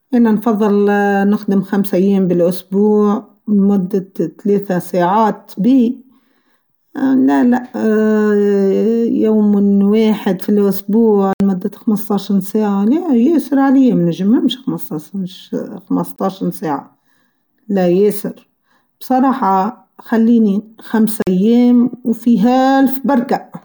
أنا نفظل نخدم خمس أيام بالأسبوع لمده ثلاث ساعات بي أنا لا اااا يوما واحد في الأسبوع لمده خمستاش ساعه ليه يعسر عليا ما ينجمش خمستاش ساعه لا ياسر بصراحه خليني خمسه أيام و فيهااااا ألف بركه.